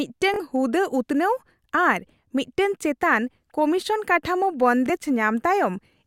ᱢᱤᱫᱴᱟᱝ ᱦᱩᱫᱟᱹ ᱩᱛᱱᱟᱹᱣ ᱟᱨ ᱢᱤᱫᱴᱟᱝ ᱪᱮᱛᱟᱱ ᱠᱚᱢᱤᱥᱚᱱ ᱠᱟᱴᱷᱟᱢᱳ ᱵᱚᱱᱫᱮᱡ ᱧᱟᱢ ᱛᱟᱭᱚᱢ,